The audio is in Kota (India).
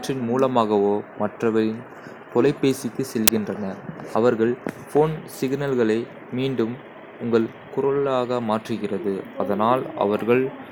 காற்றின் மூலமாகவோ மற்றவரின் தொலைபேசிக்கு செல்கின்றன. அவர்களின் ஃபோன் சிக்னல்களை மீண்டும் உங்கள் குரலாக மாற்றுகிறது, அதனால் அவர்கள்